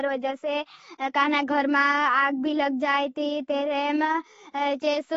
वजजसे काना घर मा आग भी लग जायती। तेरेम चे